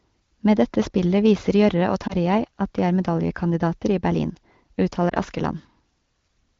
Med dette spillet viser Jørre og Tarjei at de er medaljekandidater i Berlin, uttaler Askeland.